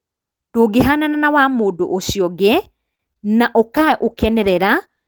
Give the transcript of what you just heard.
ndũngĩhanana na wa mũndũ ũcio ũngĩ, na ũkaũkenerera